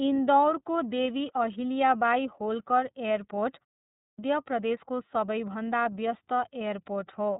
इन्दौरको Devi Ahilyabai Holkar airport मध्य प्रदेशको सबैभन्दा व्यस्त एयरपोर्ट हो।